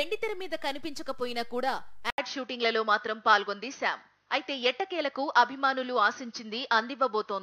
వెండితెర మీద కనిపించకపోయినా కూడా యాడ్ షూటింగ్లలో మాత్రం పాల్గొంది శామ్ అయితే ఎట్టకేలకు అభిమానులు ఆశించింది అందివ్వబోతోంది